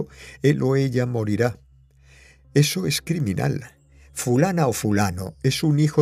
él o ella morirá. Eso es criminal. Fulana o fulano es un hijo